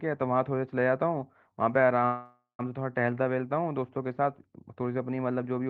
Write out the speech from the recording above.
है तो वहाँ थोड़े चले जाता हूँ वहाँ पे आराम से थोड़ा टहलता वहलता हूँ दोस्तों के साथ थोड़ी सी अपनी मतलब जो भी